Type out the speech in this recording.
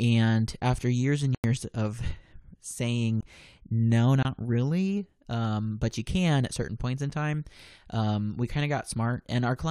And after years and years of saying, no, not really, um, but you can at certain points in time, um, we kind of got smart. And our